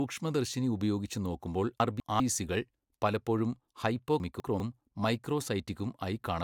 സൂക്ഷ്മദർശിനി ഉപയോഗിച്ച് നോക്കുമ്പോൾ ആർ.ബി.സികൾ പലപ്പോഴും ഹൈപ്പോക്രോമിക്കും മൈക്രോസൈറ്റിക്കും ആയി